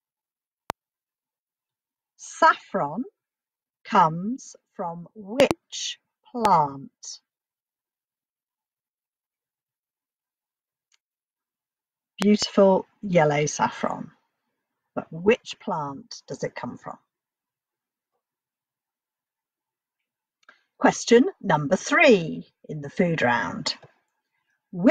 Saffron comes from which plant beautiful yellow saffron but which plant does it come from question number three in the food round